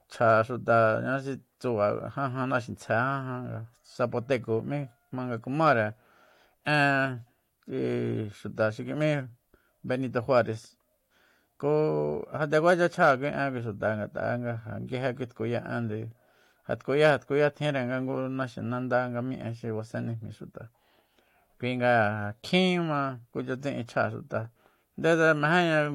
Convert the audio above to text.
Chja xutaña xi tsuba jajan naxinsje jajan sapoteco m'í jmanga kumáre en kui xuta xi ki'mí benito juares ku ja nde kuacha chja kui en kui xuta ngat'a nga ja nguije kui tkuya ende ja tkuya ja tkuya tjinre nga ngu naxinanda nga mi en xi basenejmi xuta kui nga ja kjínma kucha tsi'in chjáa xuta ndedsa mejénña